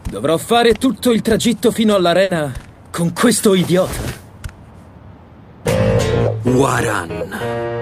Dovrò fare tutto il tragitto fino all'arena con questo idiota. Waran.